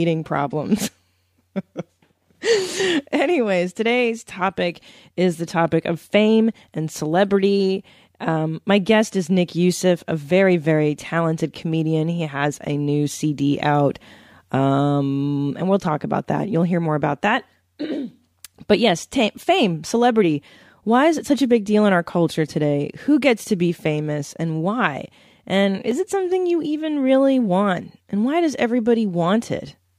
eating problems. Anyways, today's topic is the topic of fame and celebrity. Um, my guest is Nick Youssef, a very, very talented comedian. He has a new CD out, um, and we'll talk about that. You'll hear more about that. but yes, fame, celebrity. Why is it such a big deal in our culture today? Who gets to be famous and why? And is it something you even really want? And why does everybody want it?